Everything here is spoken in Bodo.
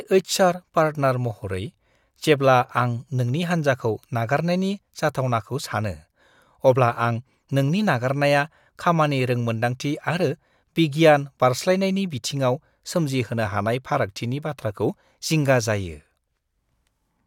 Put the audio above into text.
एच.आर. पार्टनार महरै, जेब्ला आं नोंनि हान्जाखौ नागारनायनि जाथावनाखौ सानो, अब्ला आं नोंनि नागारनाया खामानि रोंमोनदांथि आरो गियान बारस्लायनायनि बिथिङाव सोमजिहोनो हानाय फारागथिनि बाथ्राखौ जिंगा जायो।